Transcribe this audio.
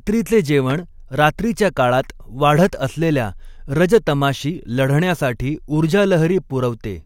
रात्रीचे जेवण रात्रीच्या काळात वाढत असलेल्या रज तमाशी लढण्यासाठी ऊर्जालहरी पुरवते.